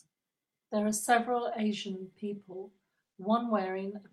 There are several asian people, one wearing a